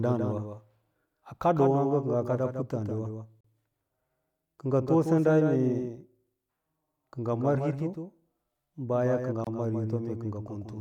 sengge ɗàànba kadoowààgo kɚ ngaa kadaa putààdiwawa, kɚ ngɚ too mee kɚ ngɚ mar hito bayan kɚ ngɚn mar hitowa mee kɚ ngɚ kon